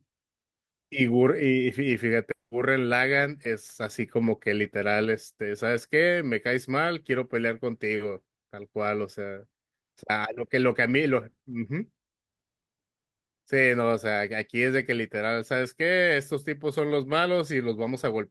Y, Gur- y, y fí- y fíjate, Gurren Lagann es así como que literal, este, ¿sabes qué? Me caes mal, quiero pelear contigo, tal cual, o sea, o sea, lo que, lo que a mí, lo, ujú. Sí, no, o sea, aquí es de que literal, ¿sabes qué? Estos tipos son los malos y los vamos a